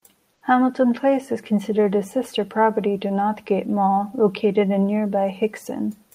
Hamilton Place is considered a sister property to Northgate Mall, located in nearby Hixson.